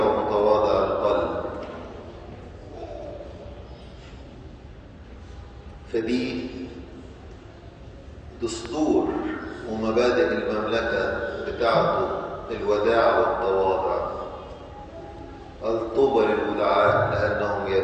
ومتواضع القلب فدي